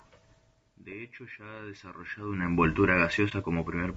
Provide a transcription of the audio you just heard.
De hecho, ya ha desarrollado una envoltura gaseosa como primer